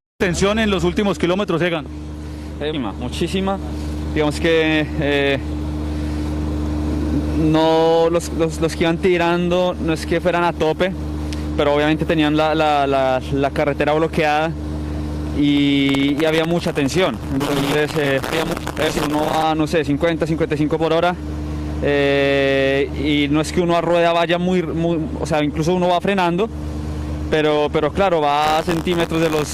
tensión en los últimos kilómetros, llegan? Eh, muchísima, muchísima. Digamos que eh, no los, los, que iban tirando no es que fueran a tope, pero obviamente tenían la, carretera bloqueada y, había mucha tensión. Entonces, eh, eso, uno a, no sé, 50, 55 por hora. Eh, y no es que uno a rueda vaya muy, muy, o sea, incluso uno va frenando, pero, pero claro, va a centímetros de los,